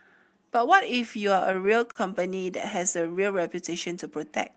but what if you are a real company that has a real reputation to protect